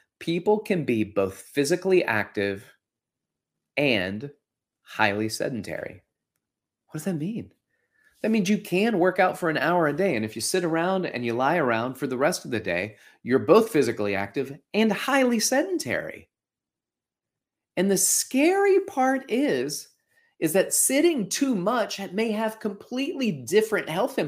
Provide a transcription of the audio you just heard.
People can be both physically active and highly sedentary. What does that mean? That means you can work out for an hour a day. And if you sit around and you lie around for the rest of the day, you're both physically active and highly sedentary. And the scary part is is that sitting too much may have completely different health